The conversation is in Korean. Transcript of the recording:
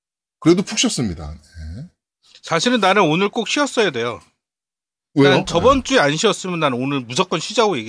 그래도 푹 쉬었습니다. 네. 사실은 나는 오늘 꼭 쉬었어야 돼요. 왜요? 난 네. 저번 네. 주에 안 쉬었으면 나는 오늘 무조건 쉬자고